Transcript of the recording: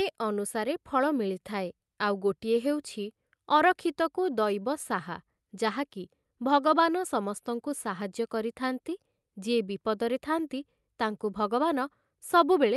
ଅନୁସାରେ ଫଳ ମିଳିଥାଏ ଆଉ ଗୋଟିଏ ହେଉଛି ଅରକ୍ଷିତକୁ ଦଇବ ସାହା ଯାହାକି ଭଗବାନ ସମସ୍ତଙ୍କୁ ସାହାଯ୍ୟ କରିଥାନ୍ତି ଯିଏ ବିପଦରେ ଥାନ୍ତି ତାଙ୍କୁ ଭଗବାନ ସବୁବେଳେ